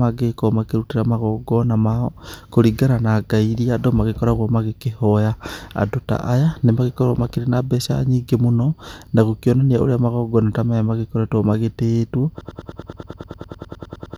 magĩkorwo makĩrutĩra magongona mao kũringana na Ngai iria andũ magĩkoragwo magĩkĩhoya ,andũ ta aya nĩ magĩkkoragwo na mbeca nyingĩ mũno na gũkĩonania ũrĩa magona ta maya magĩkoretwo magĩtĩĩtwo